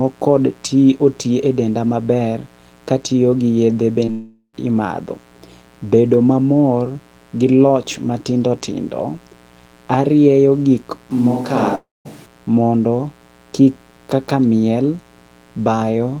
kod oti e denda maber ka atiyo gi yedhe imadho. Bedo mamor gi loch matindo tindo arieyo gik ma okalo mondo kaka miel, bayo